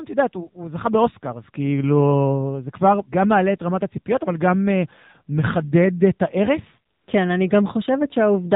את יודעת, הוא, הוא זכה באוסקר, אז כאילו, זה כבר גם מעלה את רמת הציפיות, אבל גם uh, מחדד את ההרס. כן, אני גם חושבת שהעובדה